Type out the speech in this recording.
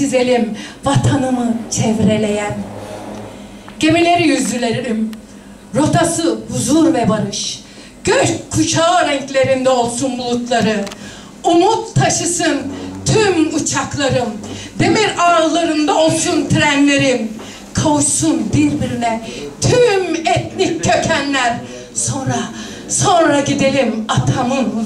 çizelim vatanımı çevreleyen. Gemileri yüzdürelim, rotası huzur ve barış. Gök kuşağı renklerinde olsun bulutları. Umut taşısın tüm uçaklarım. Demir ağlarında olsun dilerim kavuşsun birbirine tüm etnik kökenler. Sonra, sonra gidelim atamın